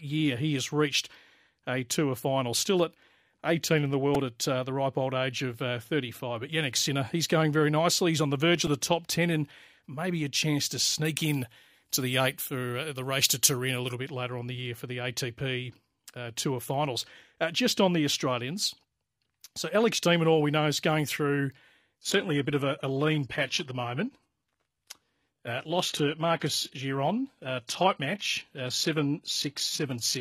year he has reached a tour final, still at 18 in the world at uh, the ripe old age of uh, 35. But Jannik Sinner, he's going very nicely. He's on the verge of the top 10 and maybe a chance to sneak in to the eight for uh, the race to Turin a little bit later on the year for the ATP uh, Tour Finals. Uh, just on the Australians, so Alex de Minaur, all we know, is going through certainly a bit of a, a lean patch at the moment. Uh, lost to Marcos Giron, tight match, 7 6 7